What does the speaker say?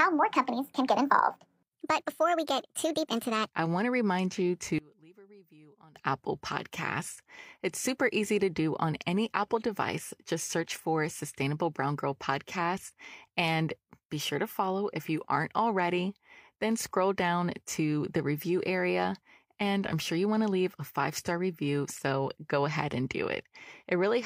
how more companies can get involved. But before we get too deep into that, I want to remind you to leave a review on Apple Podcasts. It's super easy to do on any Apple device. Just search for Sustainable Brown Girl Podcast and be sure to follow if you aren't already. Then scroll down to the review area and I'm sure you want to leave a five star review, so go ahead and do it. It really